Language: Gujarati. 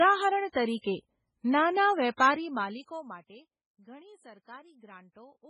ઉદાહરણ તરીકે, નાના વેપારી માલિકો માટે ઘણી સરકારી ગ્રાંટો